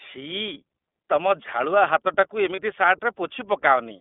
ଛିଃ । ତମ ଝାଳୁଆ ହାତଟାକୁ ଏମିତି ସାର୍ଟରେ ପୋଛିପକାଅନି ।